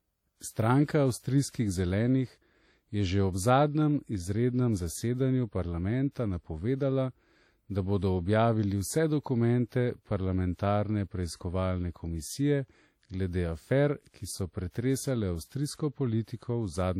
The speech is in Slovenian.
Stranka avstrijskih zelenih je že ob zadnjem izrednem zasedanju parlamenta napovedala, da bodo objavili vse dokumente parlamentarne preiskovalne komisije glede afer, ki so pretresale avstrijsko politiko v zadnjem